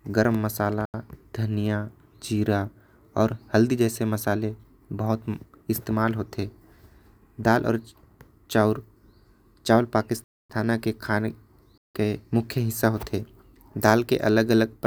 गरम मसाला, धनिया, जीरा अउ हल्दी ओमन अपन खाना म इस्तेमाल करथे। दाल अउ चावर ओमन के खाना प्रमुख